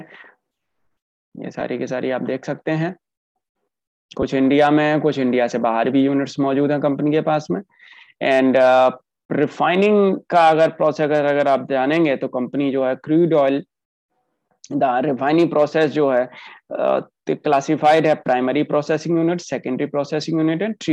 ये सारी की सारी आप देख सकते हैं कुछ इंडिया में कुछ इंडिया से बाहर भी यूनिट्स मौजूद हैं कंपनी के पास में एंड रिफाइनिंग का अगर प्रोसेस अगर, अगर आप जानेंगे तो कंपनी जो है crude oil the refining process जो है क्लासिफाइड है primary processing unit secondary processing unit and